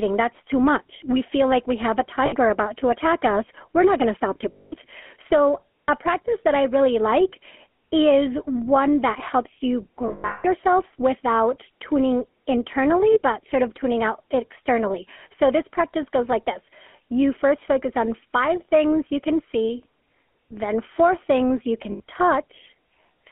That's too much. We feel like we have a tiger about to attack us. We're not going to stop to breathe. So, a practice that I really like is one that helps you ground yourself without tuning internally, but sort of tuning out externally. So this practice goes like this you first focus on five things you can see, then four things you can touch,